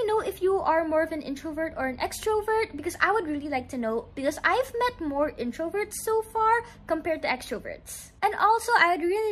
know if you are more of an introvert introvert or an extrovert? Because I would really like to know because I've met more introverts so far compared to extroverts. And also, I would really,